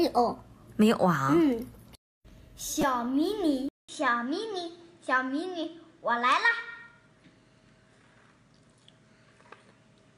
有。没有啊。嗯，小迷你，小迷你，小迷你，我来啦！